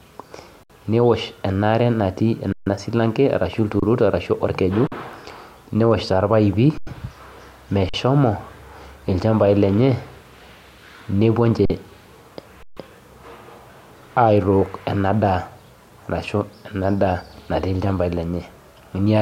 newosh toorpaipi meshomo ilchambai lenye nepuo ninche aitook ena daa natii ilchambai lenye eneriare